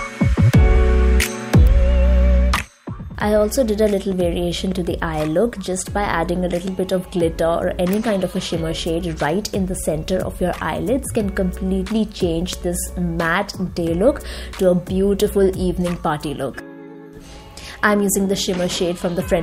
I also did a little variation to the eye look just by adding a little bit of glitter or any kind of a shimmer shade right in the center of your eyelids can completely change this matte day look to a beautiful evening party look. I'm using the shimmer shade from the